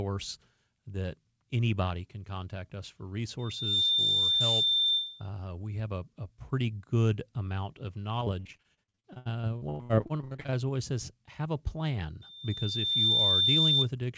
that anybody can contact us for resources, for help. Uh, we have a, a pretty good amount of knowledge. Uh, one of our one of our guys always says, "Have a plan," because if you are dealing with addiction,